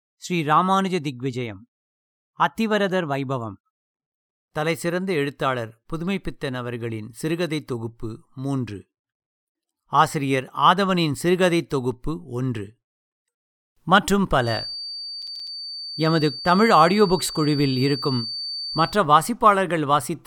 ஸ்ரீ ராமானுஜ திக்விஜயம் அத்திவரதர் வைபவம் தலைசிறந்த எழுத்தாளர் புதுமைப்பித்தன் அவர்களின் சிறுகதை தொகுப்பு மூன்று ஆசிரியர் ஆதவனின் சிறுகதை தொகுப்பு ஒன்று மற்றும் பல எமது தமிழ் ஆடியோ புக்ஸ் குழுவில் இருக்கும் மற்ற வாசிப்பாளர்கள் வாசித்த